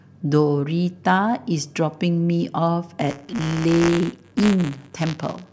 Doretha is dropping me off at Lei Yin Temple